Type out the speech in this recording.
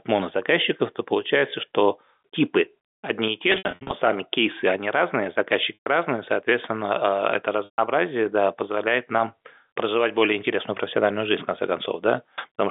заказчиков, то получается, что типы одни и те же, но сами кейсы, они разные, заказчики разные, соответственно, э, это разнообразие, да, позволяет нам проживать более интересную профессиональную жизнь, в конце концов, да? Потому